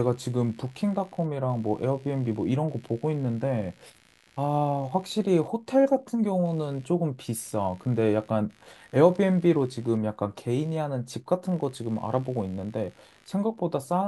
내가 지금 부킹닷컴이랑 뭐 에어비앤비 뭐 이런 거 보고 있는데 아, 확실히 호텔 같은 경우는 조금 비싸. 근데 약간 에어비앤비로 지금 약간 개인이 하는 집 같은 거 지금 알아보고 있는데 생각보다 싼